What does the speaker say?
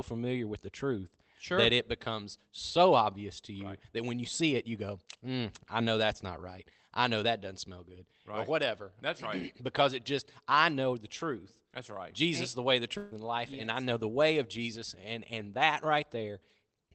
familiar with the truth sure. that it becomes so obvious to you right. that when you see it, you go, mm, I know that's not right. I know that doesn't smell good. Right. Or whatever. That's right. because it just, I know the truth. That's right. Jesus, the way, the truth, and the life. Yes. And I know the way of Jesus. And, and that right there